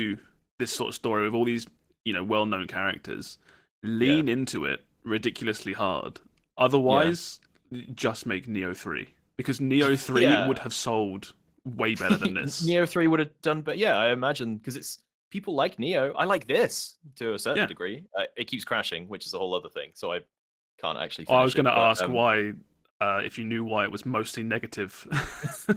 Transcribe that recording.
this sort of story with all these you know well known characters. Lean yeah. into it ridiculously hard. Otherwise, yeah. just make Nioh three because Nioh three yeah. would have sold way better than this. Nioh three would have done, but yeah, I imagine because it's people like Nioh. I like this to a certain degree. Uh, it keeps crashing, which is a whole other thing. So I can't actually. I was going to ask um, why uh, if you knew why it was mostly negative